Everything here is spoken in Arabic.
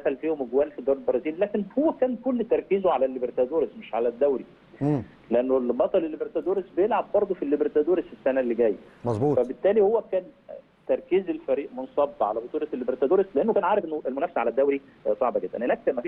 فيهم اجوال في دوري البرازيل لكن هو كان كل تركيزه على الليبرتادورس مش على الدوري لانه بطل الليبرتادورس بيلعب برضه في الليبرتادورس السنه اللي جايه مظبوط فبالتالي هو كان تركيز الفريق منصب على بطوله الليبرتادوريس لانه كان عارف انه المنافسه على الدوري آه، صعبه جدا هناك ما فيش